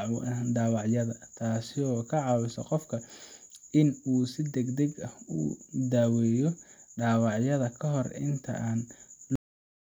dhaawacyada, taasoo ka caawisa qofka in uu si degdeg ah u daweeyo dhaawacyada ka hor inta aan